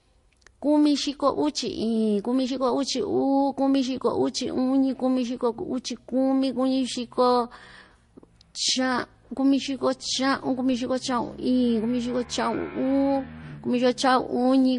kumixiko uchi iin, kumixiko uchi uu, kumixiko uchi uñi, kumixiko uchi kumi, kuñixiko cha kumixiko cha'un, kumixiko cha'un iin, kumixiko cha'un uu, kumixiko cha'un uñi,